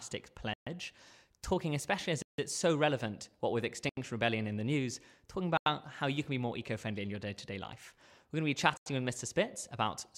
plastic pledge, talking especially as it's so relevant, what with Extinction Rebellion in the news, talking about how you can be more eco friendly in your day to day life. We're going to be chatting with Mr. Spitz about